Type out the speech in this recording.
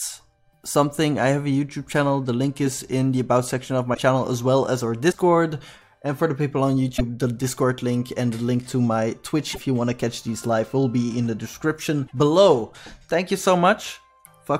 something, I have a YouTube channel. The link is in the about section of my channel as well as our Discord. And for the people on YouTube, the Discord link and the link to my Twitch if you want to catch these live will be in the description below. Thank you so much.